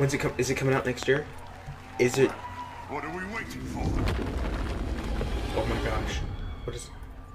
When's it come? Is it coming out next year? Is it? What are we waiting for? Oh my gosh. What is?